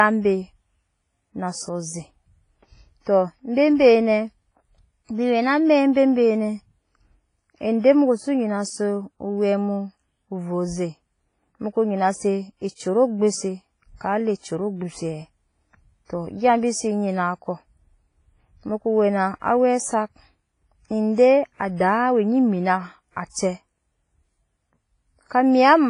be na azu ze tɔ bebe nɛ bi we na mɛk bebe nɛ ede mu ko si nyina se owɛmu ovɛ ze mu nyina se ecur ogbuse ka ce ecumru gbuseɛ to gy bise nyina kɔ mu ko we na awɛ asak ede adaa we nyi mi na acɛ ka mi